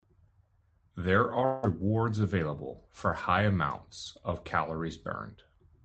There are rewards available for high amounts of calories burned.